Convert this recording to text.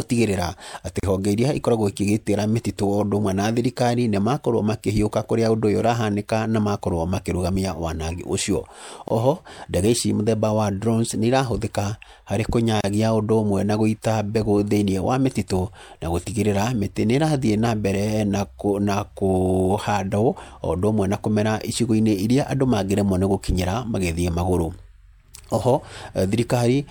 gũtigĩrĩra atĩ honge iria ikoragwo ikĩgitĩra mĩtitũ oũndũ ũmwe na thirikari nĩmakorwo makĩhiũka kũrĩa ũndũ ũyũ ũrahanĩka na makorwo makĩrũgtamia wanangi ũcio. Oho, ndege icic mũthemba wa drones nĩirahũthĩka harĩ kũnyagia, ũndũ ũmwe na gũita mbegũ thĩinĩ wa mĩtitũ na gũtigĩrĩra mĩtĩ nĩ ĩrathiĩ na mbere na kũhandwo, oũndũ ũmwe na kũmera icigo-inĩ iria andũ mangĩremwo nĩgũkinyĩra magĩthiĩ magũrũ. Oho, thirikari